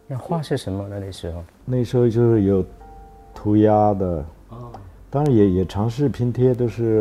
那画是什么？那时候，那时候就是有，涂鸦的当然也也尝试拼贴，都是